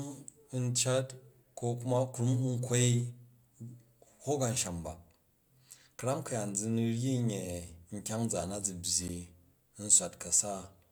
n cat, ko kuma knuni u kwoi hok anshani ba. Ka̱ram ka̱yaan zini nye nkya̱ng zaan na li byyi n swat ka̱sa